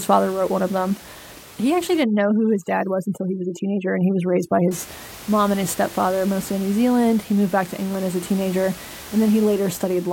father wrote one of them he actually didn't know who his dad was until he was a teenager and he was raised by his mom and his stepfather, mostly in New Zealand. He moved back to England as a teenager, and then he later studied